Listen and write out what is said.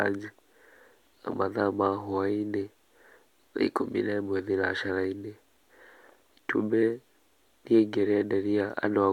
ranji, na mathaa ma hwainĩ, thaa ikũmi na ĩmwe thinacara-inĩ. Itumbi niĩngĩrienderia andũ a